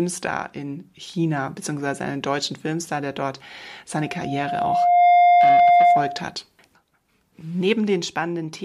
Filmstar in China, beziehungsweise einen deutschen Filmstar, der dort seine Karriere auch ähm, verfolgt hat. Neben den spannenden